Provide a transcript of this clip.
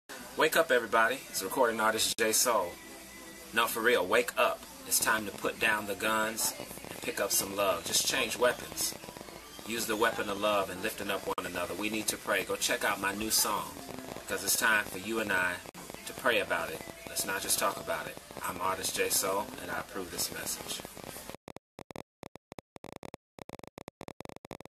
Wake up, everybody. It's recording artist Jaisoul. No, for real, wake up. It's time to put down the guns and pick up some love. Just change weapons. Use the weapon of love and lifting up one another. We need to pray. Go check out my new song because it's time for you and I to pray about it. Let's not just talk about it. I'm artist Jaisoul, and I approve this message.